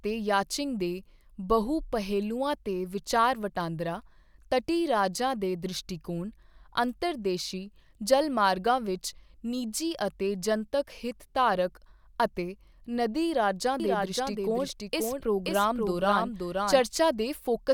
ਅਤੇ ਯਾਚਿੰਗ ਦੇ ਬਹੁ ਪਹਿਲੂਆਂ ਤੇ ਵਿਚਾਰ ਵਟਾਂਦਰਾ, ਤਟੀ ਰਾਜਾਂ ਦੇ ਦ੍ਰਿਸ਼ਟੀਕੋਣ, ਅੰਤਰਦੇਸ਼ੀ ਜਲਮਾਰਗਾਂ ਵਿੱਚ ਨਿਜੀ ਅਤੇ ਜਨਤਕ ਹਿਤਧਾਰਕ ਅਤੇ ਨਦੀ ਰਾਜਾਂ ਦੇ ਦ੍ਰਿਸ਼ਟੀਕੋਣ ਇਸ ਪ੍ਰੋਗਰਾਮ ਦੌਰਾਨ ਚਰਚਾ ਦੇ ਫੋਕਸ